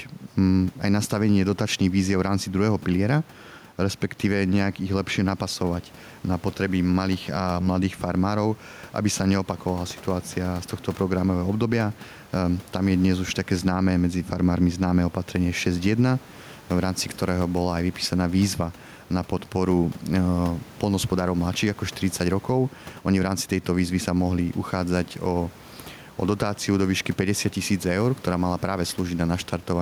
um, aj nastavenie dotačných víziev v rámci druhého piliera respektíve nejak ich lepšie napasovať na potreby malých a mladých farmárov, aby sa neopakovala situácia z tohto programového obdobia. Ehm, tam je dnes už také známe, medzi farmármi známe opatrenie 6.1, v rámci ktorého bola aj vypísaná výzva na podporu ehm, polnospodárov mladších ako 40 rokov. Oni v rámci tejto výzvy sa mohli uchádzať o o dotáciu do výšky 50 tisíc eur, ktorá mala práve slúžiť na naštartovanie